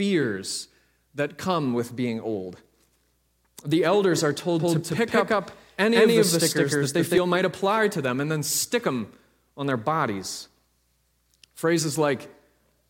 fears that come with being old. The elders are told to pick up any of the stickers that they feel might apply to them and then stick them on their bodies. Phrases like,